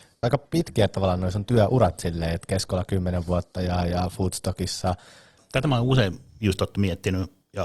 Aika pitkiä tavallaan noissa on työurat silleen, että keskolla 10 vuotta ja, ja Foodstockissa. Tätä mä oon usein just ottu miettinyt ja